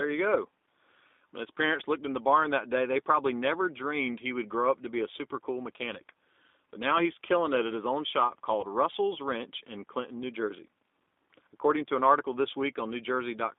you go. When his parents looked in the barn that day, they probably never dreamed he would grow up to be a super cool mechanic. But now he's killing it at his own shop called Russell's Wrench in Clinton, New Jersey. According to an article this week on NewJersey.com